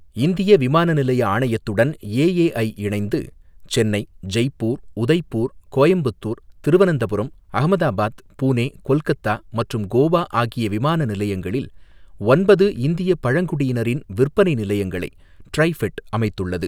இந்திய விமான நிலைய ஆணையத்துடன் ஏஏஐ இணைந்து, சென்னை, ஜெய்ப்பூர், உதய்பூர், கோயம்புத்தூர், திருவனந்தபுரம், அகமதாபாத், புனே, கொல்கத்தா மற்றும் கோவா ஆகிய விமான நிலையங்களில் ஒன்பது இந்திய பழங்குடியினரின் விற்பனை நிலையங்களை ட்ரைஃபெட் அமைத்துள்ளது.